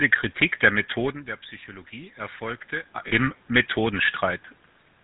Kritik der Methoden der Psychologie erfolgte im Methodenstreit.